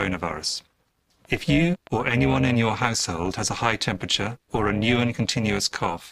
coronavirus. If you or anyone in your household has a high temperature or a new and continuous cough,